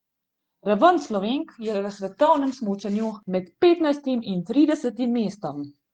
Raven Slovenk je v svetovnem smučanju med petnajstim in tridesetim mestom.